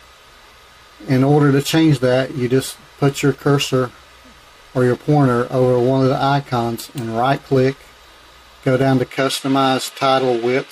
in order to change that, you just put your cursor or your pointer over one of the icons and right click Go down to customize title widths